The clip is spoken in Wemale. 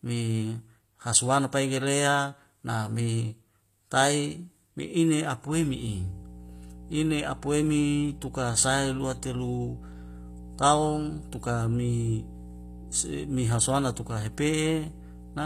me haswanu pai gelea na me tai me ine apueme'i ime apuemi tuka sai lua telu kaum tuka mi mi haswana tuka hepe